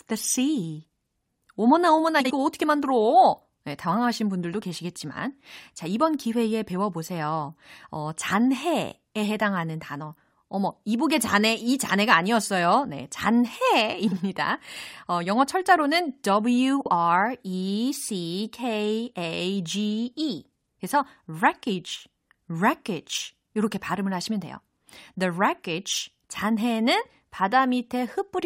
the sea. 어머나 어머나 이거 어떻게 만들어? 네, 당황하신 분들도 계시겠지만, 자, 이번 기회에 배워보세요. 어, 잔해에 해당하는 단어. 어머, 이북의 잔해, 이 잔해가 아니었어요. 네, 잔해입니다. 어, 영어 철자로는 W-R-E-C-K-A-G-E. 그래서 e wreckage, wreckage. 이렇게 발음을 하시면 돼요. The wreckage, 잔해는 바다 밑에